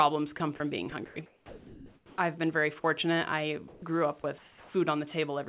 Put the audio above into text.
problems come from being hungry mm-hmm. i've been very fortunate i grew up with food on the table every